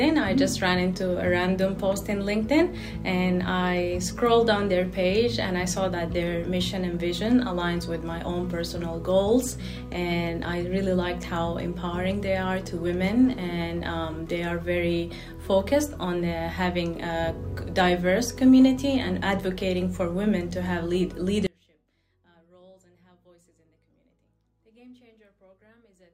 I just ran into a random post in LinkedIn and I scrolled down their page and I saw that their mission and vision aligns with my own personal goals. And I really liked how empowering they are to women and um, they are very focused on uh, having a diverse community and advocating for women to have lead leadership